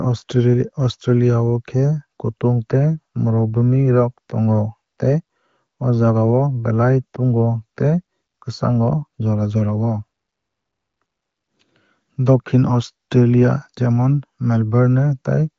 australia khe kutung tei morubhumi rok tongo tei o jagao belai tungo tei kwchango jora jorao. Dokhin australia jemon melbourne tei